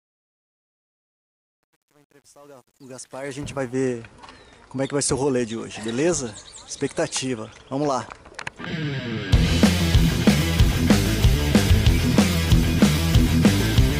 do One Bike Hub. Daqui a pouco a gente vai entrevistar o Gaspar e a gente vai ver como é que vai ser o rolê de hoje, beleza? Expectativa, vamos lá. Música